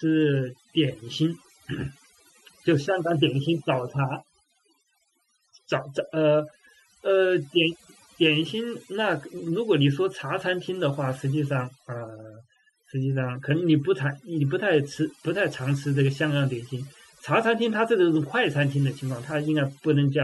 吃点心。就香港点心早茶早早呃呃点点心。那如果你说茶餐厅的话，实际上呃实际上可能你不常你不太吃不太常吃这个香港点心。茶餐厅它是这种快餐厅的情况，它应该不能叫